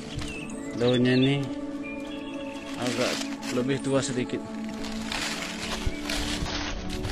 daunnya ini agak lebih tua sedikit